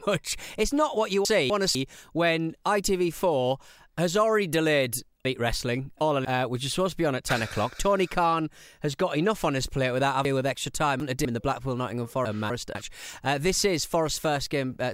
much, it's not what you want to see when ITV4 has already delayed all Elite Wrestling, uh, which is supposed to be on at 10 o'clock. Tony Khan has got enough on his plate without having to deal with extra time in the Blackpool Nottingham Forest uh, match. Uh, this is Forest's first game uh,